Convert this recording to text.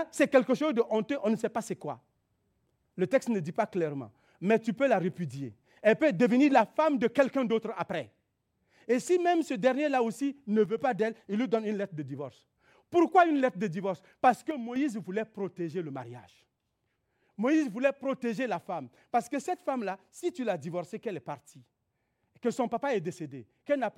c'est quelque chose de honteux, on ne sait pas c'est quoi. Le texte ne dit pas clairement. Mais tu peux la répudier elle peut devenir la femme de quelqu'un d'autre après. Et si même ce dernier-là aussi ne veut pas d'elle, il lui donne une lettre de divorce. Pourquoi une lettre de divorce Parce que Moïse voulait protéger le mariage. Moïse voulait protéger la femme. Parce que cette femme-là, si tu l'as divorcée, qu'elle est partie, que son papa est décédé, qu'elle n'a